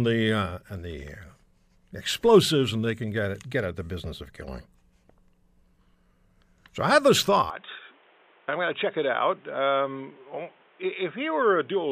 the uh, and the uh, explosives and they can get, it, get at the business of killing. So I had this thought. I'm going to check it out. Um, oh, if he were a dual